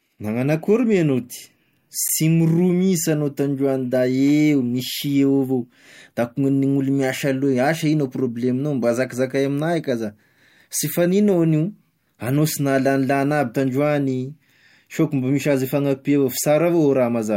Magnano akory moa anao ty, sy miroho mihinsy anao tandroagny da io misy eo avao, da ko gne gn'olo miasa loha asa ino problemognao, da zakizakay aminah eka za, sy fagnignao agn'io, anao sy nahalagny hagny aby tandroany, sao koa mba hisy hifagnampia avao f'sara avao raha mazava.